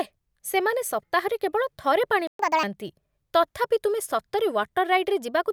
ସେମାନେ ସପ୍ତାହରେ କେବଳ ଥରେ ପାଣି ବଦଳାନ୍ତି, ତଥାପି ତୁମେ ସତରେ ୱାଟର୍ ରାଇଡ଼୍‌‌ରେ ଯିବାକୁ